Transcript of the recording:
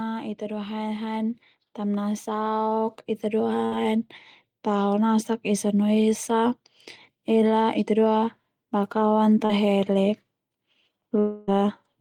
na ita dua hae hae tamnasa aok ita dua ha Hae Tao nasak esa no esa ela ita dua bakwan tahele